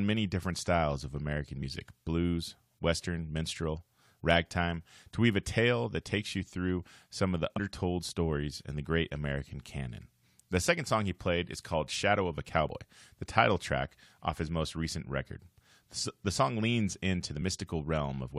many different styles of American music blues, western, minstrel, ragtime to weave a tale that takes you through some of the undertold stories in the great American canon. The second song he played is called Shadow of a Cowboy, the title track off his most recent record. The song leans into the mystical realm of